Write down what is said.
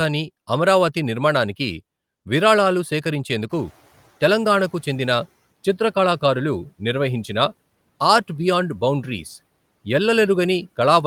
అమరావతి నిర్మాణానికి విరాళాలు సేకరించేందుకు తెలంగాణకు చెందిన చిత్రకళాకారులు నిర్వహించిన ఆర్ట్ బియాండ్ బౌండరీస్ ఎల్లలెరుగని